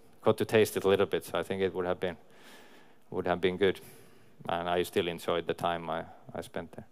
got to taste it a little bit, so I think it would have been would have been good, and I still enjoyed the time I I spent there.